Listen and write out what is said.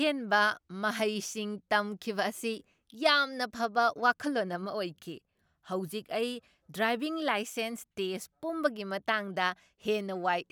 ꯑꯍꯦꯟꯕ ꯃꯍꯩꯁꯤꯡ ꯇꯝꯈꯤꯕ ꯑꯁꯤ ꯌꯥꯝꯅ ꯐꯕ ꯋꯥꯈꯜꯂꯣꯟ ꯑꯃ ꯑꯣꯏꯈꯤ! ꯍꯧꯖꯤꯛ ꯑꯩ ꯗ꯭ꯔꯥꯏꯚꯤꯡ ꯂꯥꯏꯁꯦꯟꯁ ꯇꯦꯁ꯭ꯠ ꯄꯨꯝꯕꯒꯤ ꯃꯇꯥꯡꯗ ꯍꯦꯟꯅ ꯋꯥꯏ